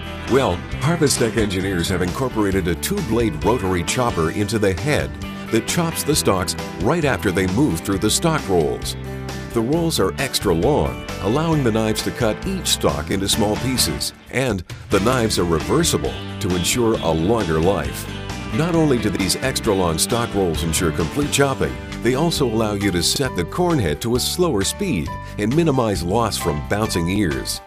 Well, Harvestec engineers have incorporated a two-blade rotary chopper into the head that chops the stalks right after they move through the stalk rolls. The rolls are extra long, allowing the knives to cut each stalk into small pieces, and the knives are reversible to ensure a longer life. Not only do these extra long stalk rolls ensure complete chopping, they also allow you to set the corn head to a slower speed and minimize loss from bouncing ears.